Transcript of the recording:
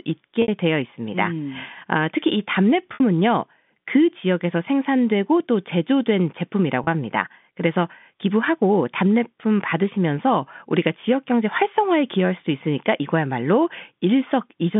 있게 되어 있습니다. 음. 아, 특히 이 답례품은요. 그 지역에서 생산되고 또 제조된 제품이라고 합니다. 그래서 기부하고 답례품 받으시면서 우리가 지역 경제 활성화에 기여할 수도 있으니까 이거야말로 일석이조인